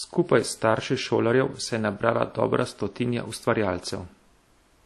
Skupaj s starši šolarjev se je nabrala dobra stotnija ustvarjalcev.